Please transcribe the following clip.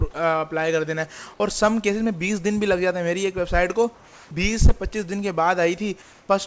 apply कर देना है और सम केसेस में बीस दिन भी लग जाते हैं मेरी एक वेबसाइट को बीस से पच्चीस दिन के बाद आई थी फर्स्ट